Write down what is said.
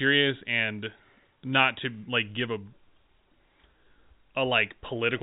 serious and not to like give a a like political